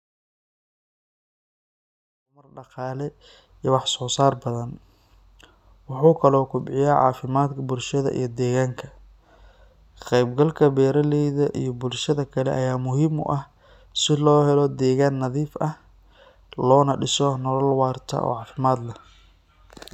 loo maareeyo wuxuu keenaa horumar dhaqaale iyo wax-soo-saar badan. Wuxuu kaloo kobciyaa caafimaadka bulshada iyo deegaanka. Ka qaybgalka beeraleyda iyo bulshada kale ayaa muhiim u ah si loo helo deegaan nadiif ah loona dhiso nolol waarta oo caafimaad leh.